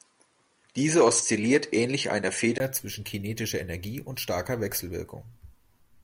Diese oszilliert ähnlich einer Feder zwischen kinetischer Energie und starker Wechselwirkung.